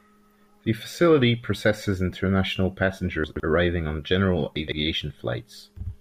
The facility processes international passengers arriving on general aviation flights.